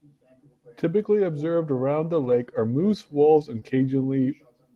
Typically observed around the lake are moose, wolves, and occasionally